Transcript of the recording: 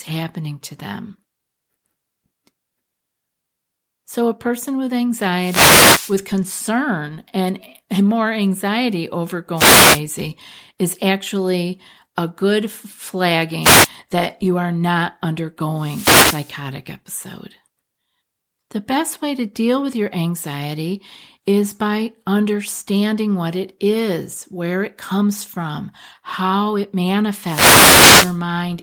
happening to them. So, a person with anxiety, with concern and, and more anxiety over going crazy is actually a good flagging that you are not undergoing a psychotic episode. The best way to deal with your anxiety is by understanding what it is, where it comes from, how it manifests in your mind